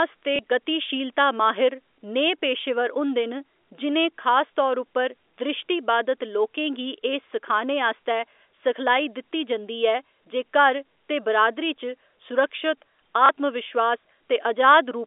ते गतिशीलता माहिर नेहे पेशेवर होंदे न जि'नें खासतौर उप्पर दृश्टिबाधित लोकें गी एह्‌‌ सखाने आस्तै सिखलाई दित्ती जंदी ऐ जे घर ते बिरादरी च सुरक्षत, आत्मविश्वास ते अजाद